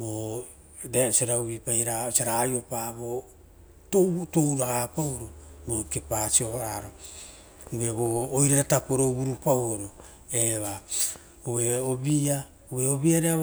vo veasiara uvu paira aio ragapa touraga paoro vo kepa sovaraia.